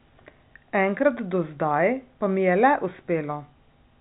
Enkrat do zdaj pa mi je le uspelo!